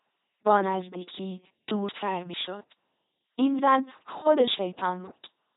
با نزدیکی دورتر می شد. این زن خود شیطان بود.